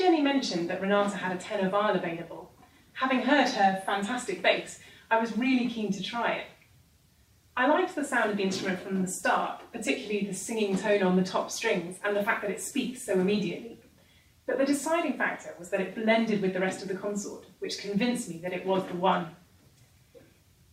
Jenny mentioned that Renate had a tenor viol available, having heard her fantastic bass, I was really keen to try it. I liked the sound of the instrument from the start, particularly the singing tone on the top strings and the fact that it speaks so immediately. But the deciding factor was that it blended with the rest of the consort, which convinced me that it was the one.